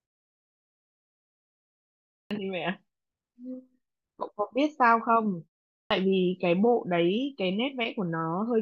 anime à? Cậu có biết sao không? Tại vì cái bộ đấy, cái nét vẽ của nó hơi